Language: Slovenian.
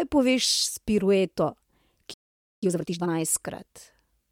poveš z pirueto, ki jo zavrtiš dvanajstkrat?